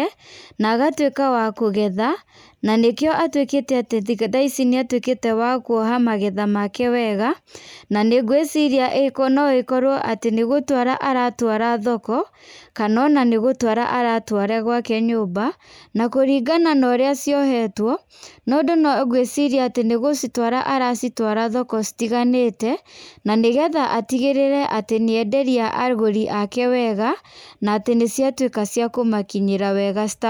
na agatuĩka wa kũgetha. Na nĩkĩo atuĩkĩte atĩ thaa ici nĩ atuĩkĩte wa kuoha magetha make wega, na nĩ ngwĩciria no ĩkorwo atĩ nĩ gũtwara aratwara thoko kana ona nĩ gũtwara aratwara gwake nyũmba. Na kũringana na ũrĩa ciohetwo mũndũ ngwĩciria atĩ nĩ gũcitwara aracitwara thoko citiganĩte. Na nĩ getha atigĩrĩre atĩ nĩ enderia agũri ake wega, na atĩ nĩ ciatuĩka ciakũmakinyĩra wega